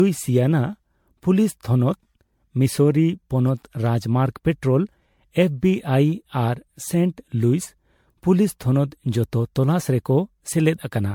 Louisiana police ᱛᱷᱚᱱᱚᱛ, Missouri ᱯᱚᱱᱚᱛ ᱨᱟᱡᱽᱢᱟᱨᱜ ᱯᱮᱴᱨᱳᱞ, ᱮᱯᱷᱵᱤᱟᱭ, ᱟᱨ ᱥᱮᱱᱴ ᱞᱩᱭᱤᱥ ᱯᱩᱞᱤᱥ ᱛᱷᱚᱱᱚᱛ ᱡᱚᱛᱚ ᱛᱚᱞᱟᱥ ᱨᱮᱠᱚ ᱥᱮᱞᱮᱫ ᱟᱠᱟᱱᱟ